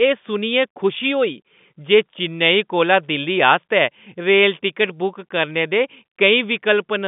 एह् सुनियै खुशी होई जे चेन्नई कोला दिल्ली आस्तै रेल टिकट बुक करने दे केईं विकल्प